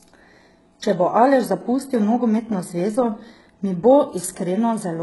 Če bo Aleš zapustil nogometno zvezo, mi bo, iskreno, zelo